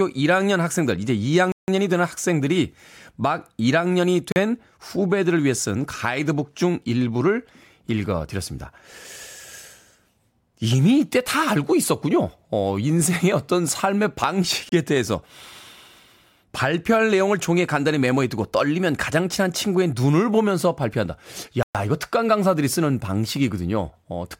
1학년 학생들, 이제 2학년이 되는 학생들이 막 1학년이 된 후배들을 위해 쓴 가이드북 중 일부를 읽어드렸습니다. 이미 이때 다 알고 있었군요. 어, 인생의 어떤 삶의 방식에 대해서 발표할 내용을 종이에 간단히 메모해 두고 떨리면 가장 친한 친구의 눈을 보면서 발표한다. 야, 이거 특강 강사들이 쓰는 방식이거든요. 어,